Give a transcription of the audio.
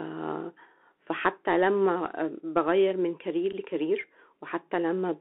فحتى لما بغير من كارير لكارير وحتى لما ب...